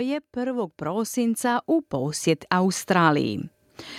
je 1. prosinca u posjet Australiji.